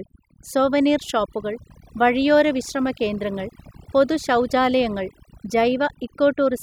, souvenir ഷോപ്പുകൾ , വഴിയോര വിശ്രമ കേന്ദ്രങ്ങൾ , പൊതുശൗചാലയങ്ങൾ , ജൈവ ഇക്കോടൂറിസം